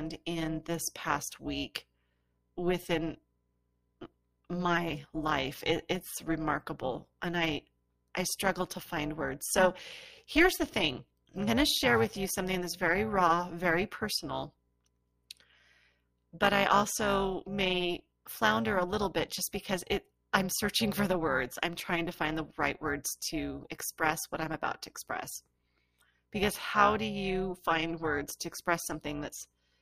in this past week within my life. It, it's remarkable. And I, I struggle to find words. So here's the thing I'm going to share with you something that's very raw, very personal. But I also may flounder a little bit just because it I'm searching for the words. I'm trying to find the right words to express what I'm about to express. Because how do you find words to express something that's